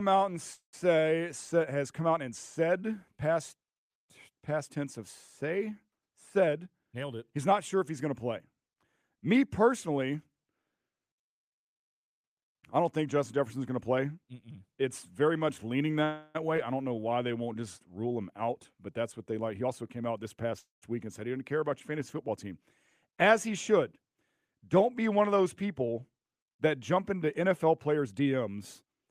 out and say has come out and said past past tense of say said Nailed it. He's not sure if he's going to play. Me personally, I don't think Justin Jefferson's going to play. Mm-mm. It's very much leaning that way. I don't know why they won't just rule him out, but that's what they like. He also came out this past week and said he didn't care about your fantasy football team, as he should. Don't be one of those people that jump into NFL players' DMs